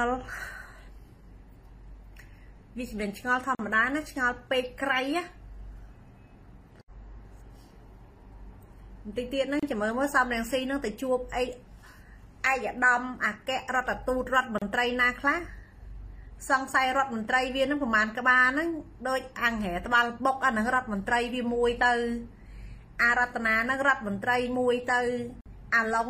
ល់វាមិនឆ្ងល់ធម្មតាណាឆ្ងល់ពេកក្រៃណាបន្តិចទៀតហ្នឹងចាំមើលសំរងស៊ីហ្នឹងទៅជួបអីឯកឧត្តមអគ្គរដ្ឋទូតរដ្ឋមន្ត្រីណាខ្លះសង្ស័យរដ្ឋមន្ត្រីវានឹងប្រហែលក្បាលហ្នឹងដូចអង្គរត្បាល់បុកអានឹងរដ្ឋមន្ត្រីវាមួយទៅអរតនានឹងរដ្ឋមន្ត្រីមួយទៅ អាឡុង